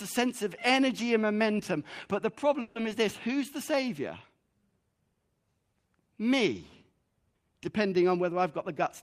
a sense of energy and momentum. But the problem is this who's the Savior? Me, depending on whether I've got the guts